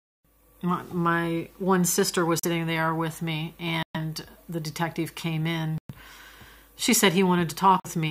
my, my one sister was sitting there with me, and the detective came in. She said he wanted to talk with me.